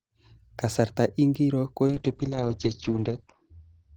Kasarta ingiro koitu pilau chechundet?